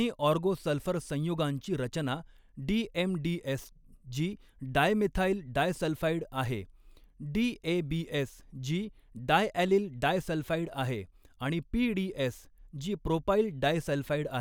ऑर्गो sulphur संयुगांची रचना DMDS जी डायमेथाइल डायसल्फाइड आहे, डीएबीएस जी डायॲलील डायसल्फाइड आहे आणि पीडीएस जी प्रोपाइल डायसल्फाइड